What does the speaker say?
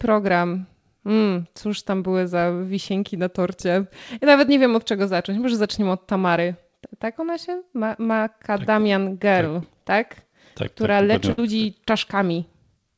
program Mm, cóż tam były za wisienki na torcie. Ja nawet nie wiem od czego zacząć. Może zaczniemy od Tamary. Tak ona się? Ma Macadamian tak, Girl, tak. tak? tak? tak Która leczy tak. ludzi czaszkami